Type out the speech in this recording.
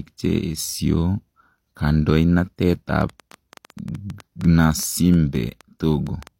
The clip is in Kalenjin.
che koesio kandoinatet ab Gnassingbe Togo